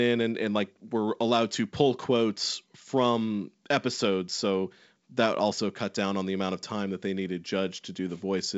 in and, and like were allowed to pull quotes from episodes. So that also cut down on the amount of time that they needed Judge to do the voices,